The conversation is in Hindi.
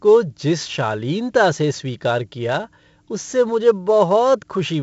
को जिस शालीनता से स्वीकार किया उससे मुझे बहुत खुशी